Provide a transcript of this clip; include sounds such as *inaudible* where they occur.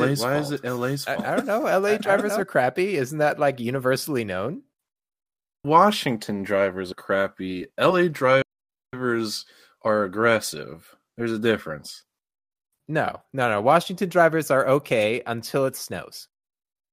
why is it LA's fault? *laughs* I, I don't know. LA drivers are crappy. Isn't that like universally known? Washington drivers are crappy. LA drivers are aggressive. There's a difference. No, no, no. Washington drivers are okay until it snows.